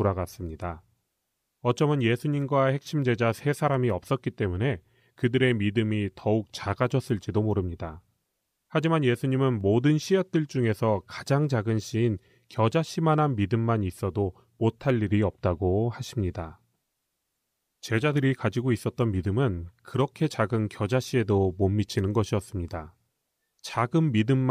돌아갔습니다. 어쩌면 예수님과 핵심 제자 세 사람이 없었기 때문에 그들의 믿음이 더욱 작아졌을지도 모릅니다. 하지만 예수님은 모든 씨앗들 중에서 가장 작은 씨인 겨자씨만한 믿음만 있어도 못할 일이 없다고 하십니다. 제자들이 가지고 있었던 믿음은 그렇게 작은 겨자씨에도 못 미치는 것이었습니다. 작은 믿음만